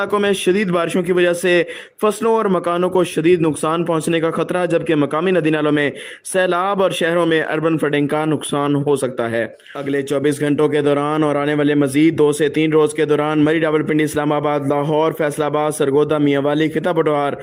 इलाकों में शदीद बारिशों की वजह से फसलों और मकानों को शदीद नुकसान पहुँचने का खतरा जबकि मकामी नदी नालों में सैलाब और शहरों में अर्बन फ्लडिंग का नुकसान हो सकता है अगले चौबीस घंटों के दौरान और आने वाले मजीद दो से तीन रोज़ के दौरान मरी रावलपिंडी इस्लामाबाद लाहौर फैसलाबाद सरगोदा मियाँवाली खिता पटवार